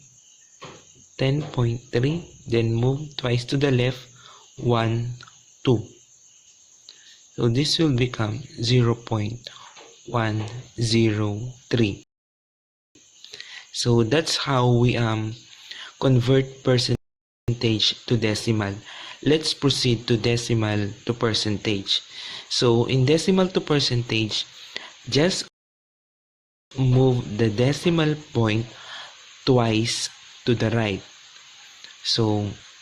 10.3 then move twice to the left 1 2 so this will become 0 0.103 so that's how we um convert percentage to decimal let's proceed to decimal to percentage so in decimal to percentage just move the decimal point twice to the right so